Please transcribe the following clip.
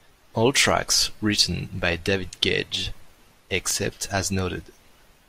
All tracks written by David Gedge except as noted.